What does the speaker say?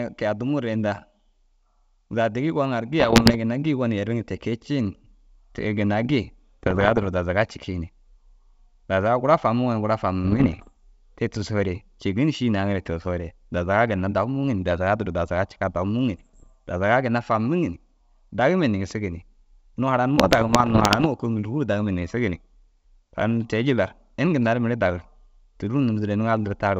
kôi addimuu ru inda zaga digi goniŋa ru gii agu mere ginna gii gonim yeriŋi te kee ciin te- u ginna gii dazaga duro dazaga cikii ni. Dazaga gura famuŋo na gura famummi ni. Te tigisoore cêni šîi naaŋire tigisoore dazaga ginna dau muuŋi ni dazaga duro dazaga cikaa dau muuŋi ni dazaga ginna famuŋi ni. Dagume ndigisigi ni nuŋu haranummoo dagimmaa hinnoo haraniŋire koo rûgur dagime ndigisigi ni. Tani unnu te- i jilla ru ini ginna ru mire dagir. Tôlufun nuruu duro ini ŋalir taruu